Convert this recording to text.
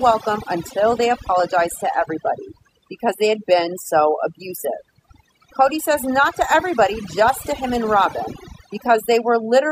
welcome until they apologized to everybody because they had been so abusive. Cody says not to everybody, just to him and Robin, because they were literally